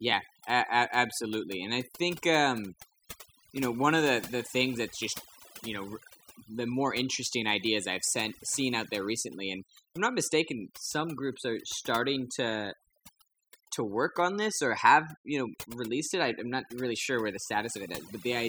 Yeah, a- a- absolutely. And I think, um, you know, one of the, the things that's just, you know, r- the more interesting ideas I've sent, seen out there recently. And if I'm not mistaken, some groups are starting to to work on this or have you know released it. I, am not really sure where the status of it is, but the